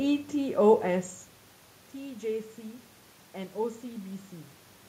E T O S T J C and O C B C